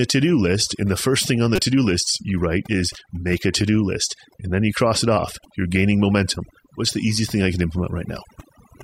a to do list. And the first thing on the to do list you write is make a to do list. And then you cross it off. You're gaining momentum. What's the easiest thing I can implement right now?